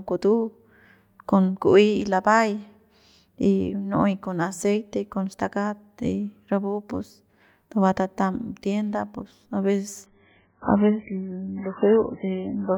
kutu con ku'uey y lapay y nu'uey con aceite con stakat de pu pus tuba tatam tienda pus a veces a veces lujueu de dos